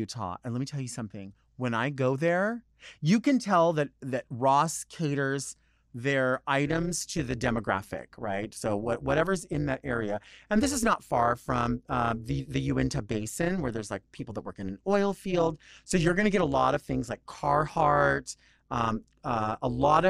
Utah. And let me tell you something. When I go there, you can tell that that Ross caters their items to the demographic, right? So what, whatever's in that area, and this is not far from uh, the the Uinta Basin, where there's like people that work in an oil field. So you're going to get a lot of things like Carhartt, um, uh, a lot